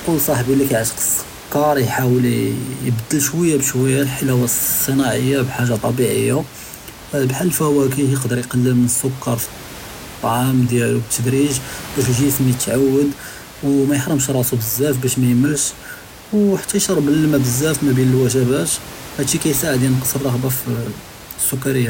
לְצַאחְבִּי לִי כַּיְעְשֶׁק אֶסְסְכַּּר יְבַּדַּל שְׁוַי בְּשְׁוַי אֶלְחְלָאוָה אֶלְצִּנָאעִיָה בִּחָאגָ'ה טַבִּיעִיָה בְּחָאל אֶלְפוָואקֵּה, יְקְדַּר יְקַלְּל מִן אֶסְסְכַּּר פִּי טְעַאם דִּיַאלוּ בִּתְדְרִיג בָּאש אֶלְגִ'סְם יִתְעַוֵד וּמָא יְחְרֶםְשׁ רַאסוּ בְּזַאף בָּאש מַאיְמֶלְשׁ, וְחַתָּא יִשְׁרְבּ אֶלְמָא בְּזַאף מַאבֵּין אֶלוּגְ'בַּאת, הָד אֶשִּי כַּיְסַאעֵד יְנַקְּס אֶלְרְעְ'בָּה פִי אֶסְסֻכַּּרִיַּאת.